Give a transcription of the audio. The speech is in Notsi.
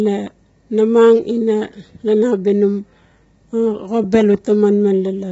num xobel uta manman lalan